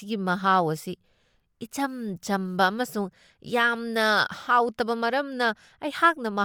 ꯑꯁꯤꯒꯤ ꯃꯍꯥꯎ ꯑꯁꯤ ꯏꯆꯝ ꯆꯝꯕ ꯑꯃꯁꯨꯡ ꯌꯥꯝꯅ ꯍꯥꯎꯇꯕ ꯃꯔꯝꯅ ꯑꯩꯍꯥꯛꯅ